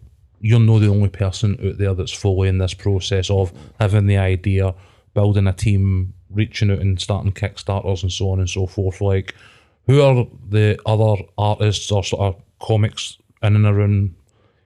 you're not the only person out there that's following this process of having the idea, building a team, reaching out and starting kickstarters and so on and so forth. Like, who are the other artists or sort of comics in and around